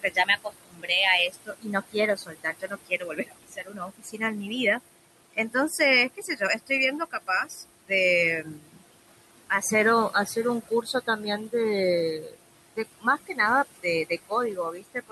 que ya me acostumbré a esto y no quiero soltar, yo no quiero volver a pisar una oficina en mi vida. Entonces, qué sé yo, estoy viendo capaz de, Hacer, o- hacer un curso también de, de más que nada de, de código, ¿viste? Porque